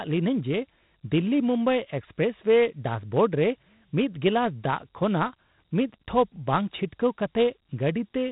ᱞᱤᱱᱟᱹᱧ ᱡᱮ ᱫᱤᱞᱞᱤᱼᱢᱩᱢᱵᱟᱭ expressway dashboard ᱨᱮ ᱢᱤᱫ ᱜᱮᱞᱟᱥ ᱫᱟᱜ ᱠᱷᱚᱱᱟᱜ ᱢᱤᱫ ᱴᱷᱚᱯ ᱵᱟᱝ ᱪᱷᱤᱴᱠᱟᱹᱣ ᱠᱟᱛᱮ ᱜᱟᱹᱰᱤᱛᱮ